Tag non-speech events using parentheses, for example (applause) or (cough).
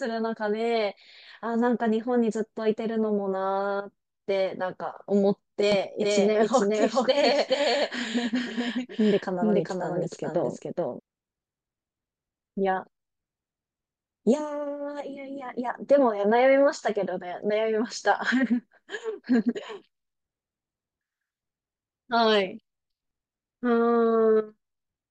る中で、あ、なんか日本にずっといてるのもなーってなんか思って一年発起して (laughs) んでカナダに来たんですけど、いや、いやー、いやいやいや、でもね、悩みましたけどね、悩みました。(laughs) はい。うーん、